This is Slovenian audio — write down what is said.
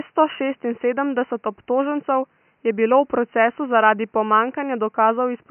dvesto šestinsedemdeset obtožencev je bilo v procesu zaradi pomanjkanja dokazov